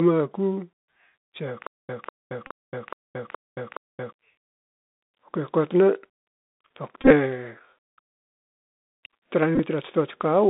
luma ku. tsa bte kotna bakte trangi trats toats kawu